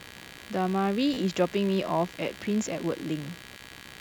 Damari is dropping me off at Prince Edward Link